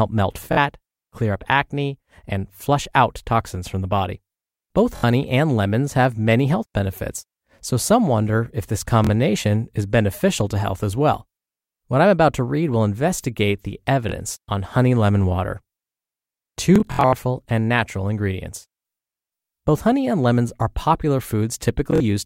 melt fat, clear up acne, and flush out toxins from the body. Both honey and lemons have many health benefits, so some wonder if this combination is beneficial to health as well. What I'm about to read will investigate the evidence on honey lemon water. Two powerful and natural ingredients. Both honey and lemons are popular foods typically used